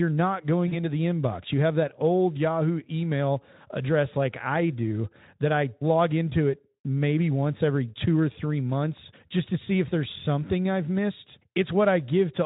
you're not going into the inbox. You have that old Yahoo email address, like I do, that I log into it maybe once every two or three months just to see if there's something I've missed. It's what I give to